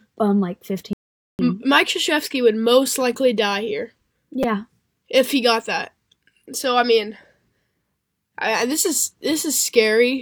um like 15. Mike Krzyzewski would most likely die here Yeah. if he got that. So I mean, I- this is this is scary